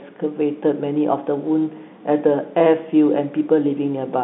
many of the wound at the airfield and people living nearby